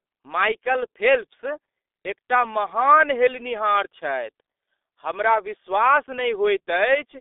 Michael Phelps एकटा महान हेलनिहार छथि। हमरा विश्वास नहि होइत अछि